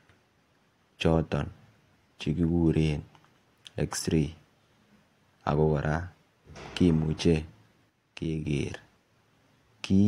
choton chekikuren x-ray ako kora kimuchei keker kiit